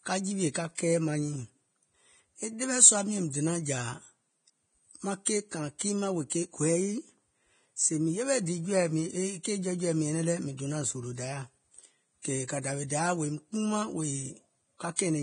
ka jiwiè ka kɛɛyɛ̀ maŋ nyiìŋ, e ɗeweɛ̀ sua mìȧŋ mìŋ donȧŋ jȧȧ maŋ keì kààìŋ kii mȧŋ wèè ke gɔɛɛ yii, sèè mìŋ yewe dìì jɔɛ̀ mìŋ e keì jɔɛ̀jɔɛ̀ɛ mìŋ nyɛnɛŋ lɛ̀ mìŋ donȧŋ zòòlò Dayȧ, kɛ̀ kȧ dàwè Dayà wòim kpuumȧŋ wèè ka kɛ̀ɛ̀nɛ̀ŋ